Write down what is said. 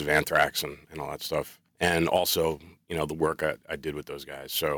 of Anthrax and, and all that stuff. And also, you know, the work I, I did with those guys. So,